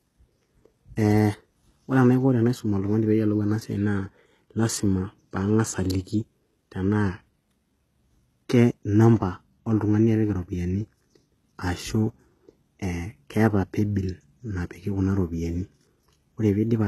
eh, ore enaiko tenaisum oltung'ani peeyioloun enasiai naa lasima pang'as aliki tenaa ke namba oltung'ani epik iropiyani ashu keeta paybill napiki kuna ropiyiani ore piidip